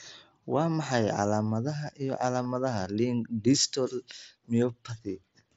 Waa maxay calaamadaha iyo calaamadaha Laing distal myopathy?